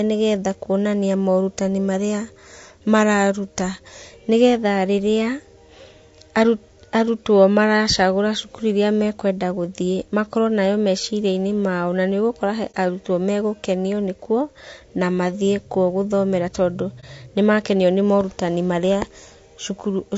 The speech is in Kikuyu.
nĩgetha kuonania morutani marĩa mararuta, nĩgetha rĩrĩa aru arutwo maracagũra cukuru iria mekwenda gũthiĩ makorwo nayo meciria-inĩ mao, na nĩũgũkora arutwo megũkenio nĩkuo na mathiĩ kuo gũthomera, tondũ nĩmakenio nĩ morutani marĩa cukuru